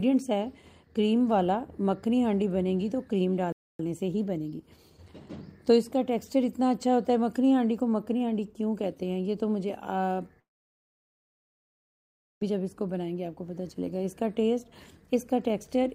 है क्रीम वाला मक्खनी हांडी बनेगी तो क्रीम डालने से ही बनेगी तो इसका टेक्सचर इतना अच्छा होता है मक्खनी हांडी को मक्खनी हांडी क्यों कहते हैं ये तो मुझे आ, जब इसको बनाएंगे आपको पता चलेगा इसका टेस्ट इसका टेक्सचर